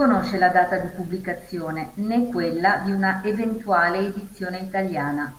conosce la data di pubblicazione né quella di una eventuale edizione italiana.